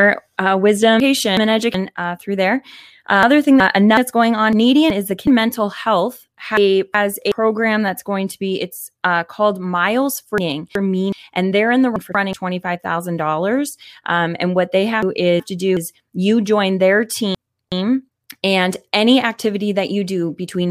uh, wisdom and education uh, through there. Uh, another thing that's going on is the Canadian Mental Health has a program that's going to be it's uh, called Miles for Meaning, and they're in the running for twenty five thousand um, dollars. And what they have to do is you join their team and any activity that you do between